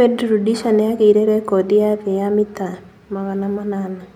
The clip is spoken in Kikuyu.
Rudisha nĩaigire rekondi ya thĩ ya mita 800.